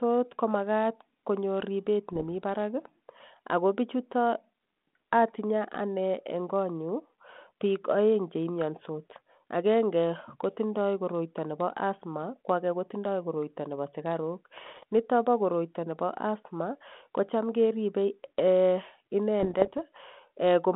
komakat konyor ribet nemi barak ako bichuto atinye ane eng' konyu biik oeng' cheimiyonsot agenge kotindoi koroito nebo asthma ko ake kotindoi koroito nebo sikarok nito bo koroito nebo asthma ko cham keribei inendet